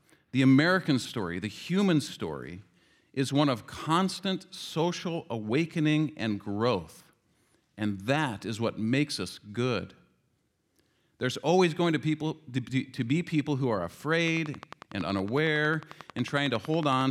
the American story, the human story, is one of constant social awakening and growth. And that is what makes us good. There's always going to, people, to be people who are afraid and unaware and trying to hold on